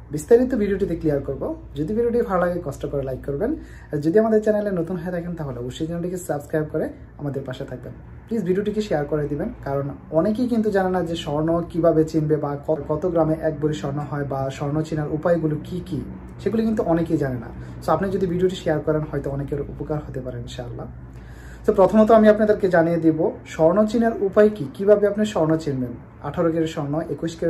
বিস্তারিত ভিডিওটিতে ক্লিয়ার করব যদি ভিডিওটি ভালো লাগে কষ্ট করে লাইক করবেন আর যদি আমাদের চ্যানেলে নতুন হয়ে থাকেন তাহলে অবশ্যই চ্যানেলটিকে সাবস্ক্রাইব করে আমাদের পাশে থাকবেন প্লিজ ভিডিওটিকে শেয়ার করে দিবেন কারণ অনেকেই কিন্তু জানে না যে স্বর্ণ কিভাবে চিনবে বা কত গ্রামে এক বড়ি স্বর্ণ হয় বা স্বর্ণ চেনার উপায়গুলো কি কি সেগুলি কিন্তু অনেকেই জানে না সো আপনি যদি ভিডিওটি শেয়ার করেন হয়তো অনেকের উপকার হতে পারেন ইনশাআল্লাহ তো প্রথমত আমি আপনাদেরকে জানিয়ে দিব স্বর্ণ চিনার উপায় কি কিভাবে আপনি স্বর্ণ চিনবেন আঠারো ক্যারেট স্বর্ণ একুশ ক্যারেট